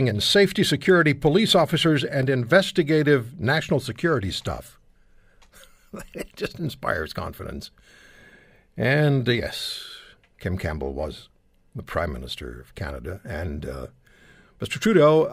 in safety, security, police officers, and investigative national security stuff, it just inspires confidence. And yes, Kim Campbell was the Prime Minister of Canada, and uh, Mr. Trudeau,